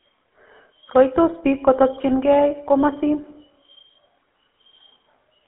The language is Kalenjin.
Rwaitos piik kotokchin kei kumasin.